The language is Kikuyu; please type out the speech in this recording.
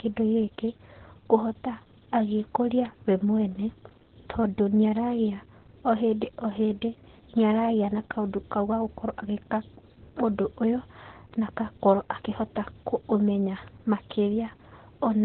kĩndũ gĩkĩ kũhota agĩkũria we mwene, tondũ nĩaragĩa o hindĩ o hĩndĩ nĩaragĩa na kaũndũ kau ga gũkorwo agĩka ũndũ ũyũ na agakorwo akĩhota kũmenya makĩria ona